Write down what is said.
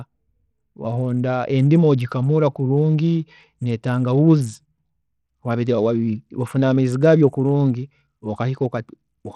wahonda endimu wagikaamura kurungi n'entaangahuuzi, wafuna amaizi gaabyo kurungi okahika